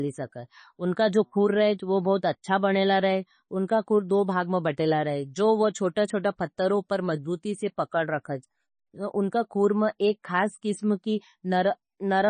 सकते हैं। उनका खूर बहुत अच्छा बनेला रहे हैं। उनका खूर दो भाग में बटेला रहे हैं। जो वो छोटा-छोटा फत्तरों पर मजबूती से पकड रखे हैं। उनका खूर में एक खास किसम की नरम